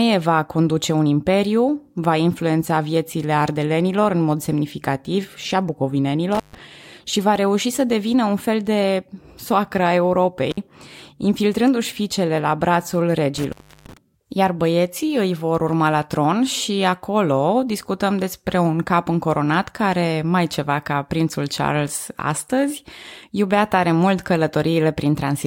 va conduce un imperiu, va influența viețile ardelenilor în mod semnificativ și a bucovinenilor și va reuși să devină un fel de soacra a Europei, infiltrându-și fiicele la brațul regilor. Iar băieții îi vor urma la tron și acolo discutăm despre un cap încoronat care, mai ceva ca prințul Charles astăzi, iubea tare mult călătoriile prin